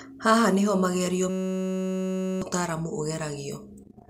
Haha nĩhō magerio ũtaramu ũgeragio